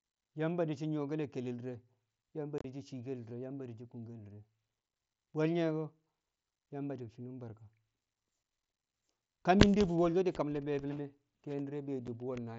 Yamba di̱ shi̱ nyṵwo̱ke̱l ke̱l di̱re̱, Yamba di̱ shi̱ ciikel di̱re̱, Yamba di̱ shi̱ kung di̱re̱. Bwe̱l ye̱ ko̱ Yamba di shi̱nṵm barka. Ka mi̱ de wolsho di̱ kam ne̱ be̱e̱bi̱l me̱, ke̱e̱shi̱ di̱re̱ be̱ de̱ bṵwo̱ naal